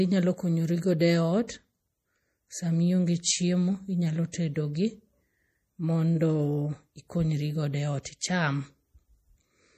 inyalo konyori godo e ot sama ionge chiemo. Inyalo tedo gi mondo ikonyrigodo e ot. Icham.